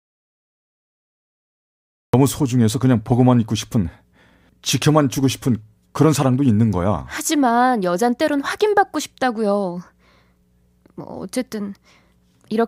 너무 소중해서 그냥 보고만 있고 싶은, 지켜만 주고 싶은 그런 사랑도 있는 거야. 하지만 여잔 때론 확인받고 싶다고요. 뭐 어쨌든 이렇게